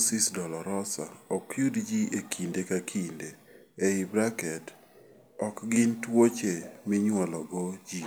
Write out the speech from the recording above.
dolorosa ok yud ji e kinde ka kinde (ok gin tuoche minyuolo go ji).